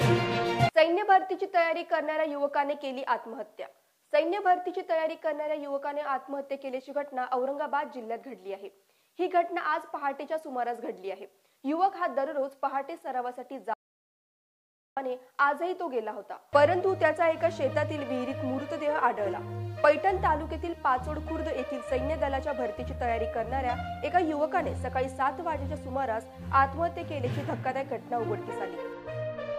भरतीची तयारी करणाऱ्या युवकाने केली आत्महत्या सैन्य भरतीची तयारी करणाऱ्या युवकाने आत्महत्या केल्याची घटना औरंगाबाद जिल्ह्यात घडली आहे ही घटना आज पहाटेच्या सुमारास घडली आहे युवक हा दररोज पहाटे सरावासाठी जात त्याचप्रमाणे आजही तो गेला होता परंतु त्याचा एका शेतातील विहिरीत मृतदेह आढळला पैठण तालुक्यातील पाचोड खुर्द येथील सैन्य दलाच्या भरतीची तयारी करणाऱ्या एका युवकाने सकाळी सात वाजेच्या सुमारास आत्महत्या केल्याची धक्कादायक घटना उघडकीस आली